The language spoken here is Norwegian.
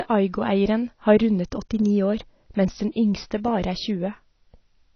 Aygo-eieren har rundet åttini år, mens den yngste bare er tjue.